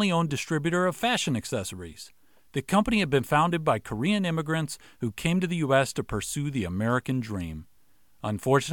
owned distributor of fashion accessories. The company had been founded by Korean immigrants who came to the U.S. to pursue the American dream. Unfortunately,